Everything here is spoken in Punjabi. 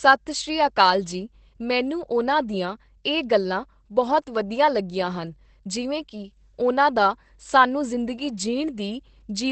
ਸਤਿ ਸ਼੍ਰੀ ਆਕਾਲ ਜੀ, ਮੈਨੂੰ ਉਨ੍ਹਾਂ ਦੀਆਂ ਇਹ ਗੱਲਾਂ ਬਹੁਤ ਵਧੀਆ ਲੱਗੀਆਂ ਹਨ, ਜਿਵੇਂ ਕਿ ਉਹਨਾਂ ਦਾ ਸਾਨੂੰ ਜ਼ਿੰਦਗੀ ਜੀਣ ਦੀ